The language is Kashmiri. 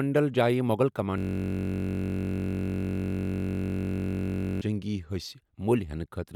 کورومنڈل جایہ مو٘غل کمانڈر، جنگی ہسۍ مو٘لہِ ہینہٕ خٲطرٕ